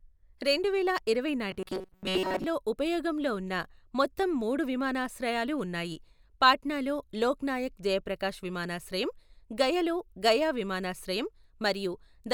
రెండువేల ఇరవై నాటికి బీహార్లో ఉపయోగంలో ఉన్న మొత్తం మూడు విమానాశ్రయాలు ఉన్నాయి. పాట్నాలో లోక్ నాయక్ జయప్రకాశ్ విమానాశ్రయం, గయలో గయా విమానాశ్రయం మరియు